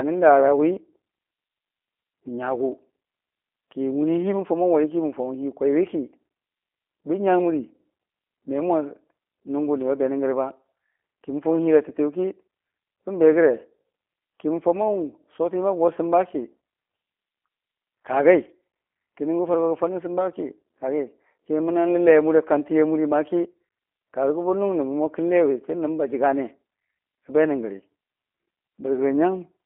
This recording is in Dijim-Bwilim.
gani n'dara wi nən nyagʊ, ki n'wunii hii mən faʊmən waiyʊki kəmən faʊn n'hii kwayuwi ki bən nya amurii me mo nən gʊniba benən rəge, ki mən faʊ ri'hii latəttiyʊki bən be gəre, ki mən faʊmo n'sotən yəm agʊwa səmba ki ka gai, ki n'ni farə gogə fan a səmbaki ka gai, ki mənan ləlle akati a murii kikarə gʊbən nʊng nəb mo kən lewi ki nəbliəm ba jəgane ka benən gəri, bərigərə nyang